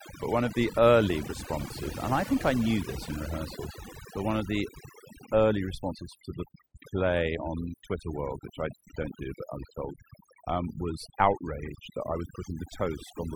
but one of the early responses, and I think I knew this in rehearsals, but one of the early responses to the play on Twitter World, which I don't do, but I was told, um, was outrage that I was putting the toast on the